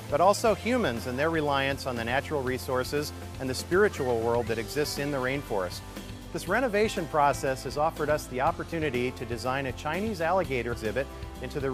but also humans and their reliance on the natural resources and the spiritual world that exists in the rainforest. This renovation process has offered us the opportunity to design a Chinese alligator exhibit into the